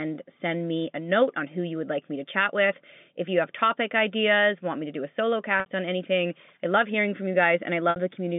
and send me a note on who you would like me to chat with. If you have topic ideas, want me to do a solo cast on anything, I love hearing from you guys and I love the community